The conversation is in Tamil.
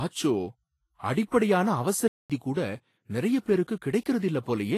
அச்சோ! அடிப்படையான அவசர நிதி கூட நிறைய பேருக்கு கிடைக்கறது இல்ல போலயே!